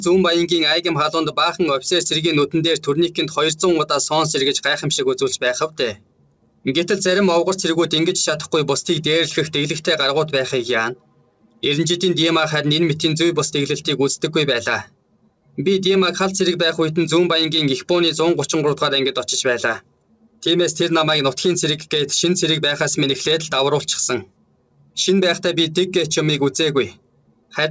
Зүүн Баянгийн Айгем халуунд баахан офицер цэргийн нүдэн дээр турникэнд 200 удаа соон сэргэж гайхамшиг үзүүлж байхав дээ. Гэтэл зарим овгор цэргүүд ингэж чадахгүй бусдыг дээрлэхэх дэглэгтэй гаргууд байхыг яана. 90 жилийн Дима харин энэ мэтийн зүй бус дэглэлтийг үздэггүй байлаа. Би Димаг хал цэрэг байх үед нь Зүүн Баянгийн Японы 133 дугаар ангид очиж байлаа. Тиймээс тэр намайг нутгийн цэрэг гээд шин цэрэг байхаас минь эхлээд л давруулчихсан. Шин байхдаа би дэг гэж юмыг үзээгүй. Харин